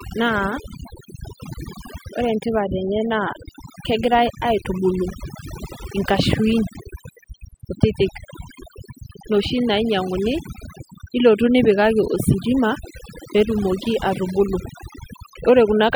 naa ore entipat enyee naa kegirae aitubulu inkashuin kutiti inoshi nainyianguni nilotu nipikaki ositima pee etumoki aitubulu ore Kuna